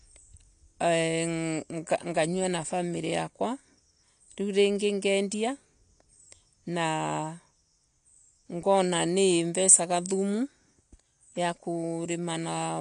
Eeh nganyua na famiri yakwa. riu ringi ngendia na ngona niivesaga thumu ya kurima